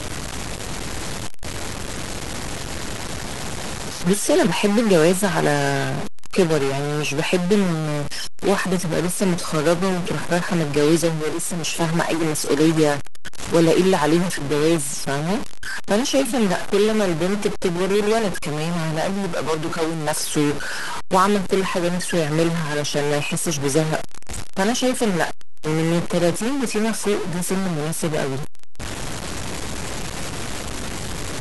بصي انا بحب الجواز على كبر يعني مش بحب ان واحده تبقى لسه متخرجه وتروح رايحه متجوزه وهي لسه مش فاهمه اي مسؤوليه ولا ايه اللي عليها في الجواز فاهمه فانا شايفه ان لا كل ما البنت بتكبر والولد كمان على الاقل يبقى برضو كون نفسه وعمل كل حاجه نفسه يعملها علشان ما يحسش بزهق فانا شايفه ان لا يعني من ال 30 اللي فيما فوق ده سن مناسب قوي